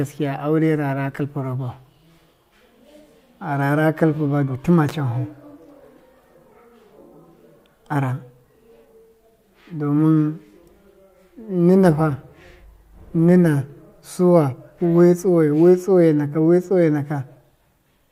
gaskiya aure rara kalpɨ rago, a rara kalpɨ badu tɨma canhu, ara, domɨn nɨnafa, nɨna, suwa, wɨtsu wai, wɨtsuwe naka, wɨtsuwe naka,